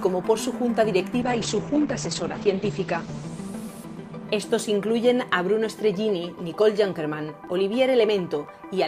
como por su junta directiva y su junta asesora científica. Estos incluyen a Bruno Estrellini, Nicole Junkerman, Olivier Elemento y